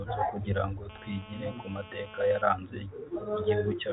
kugira ngo twigire ku mateka yaranze igihugu cyacu